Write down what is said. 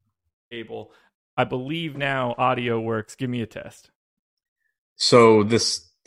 cable. I believe now audio works. Give me a test. So this